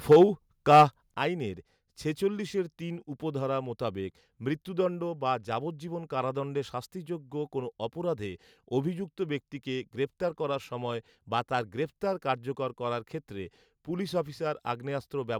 ফৌঃ কাঃ আইনের ছেচল্লিশের তিন উপধারা মোতাবেক মৃত্যুদন্ড বা যাবজ্জীবন কারাদন্ডে শাস্তিযোগ্য কোনো অপরাধে অভিযুক্ত ব্যক্তিকে গ্রেফতার করার সময় বা তার গ্রেফতার কার্যকর করার ক্ষেত্রে পুলিশ অফিসার আগ্নোয়াস্ত্র